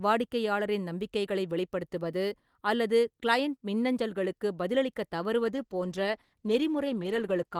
வாடிக்கையாளரின் நம்பிக்கைகளை வெளிப்படுத்துவது அல்லது கிளையன்ட் மின்னஞ்சல்களுக்கு பதிலளிக்கத் தவறுவது போன்ற நெறிமுறை மீறல்களுக்காக